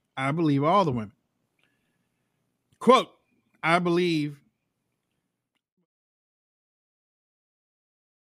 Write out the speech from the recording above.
"I believe all the women." Quote: I believe, well, actually see it. Quote,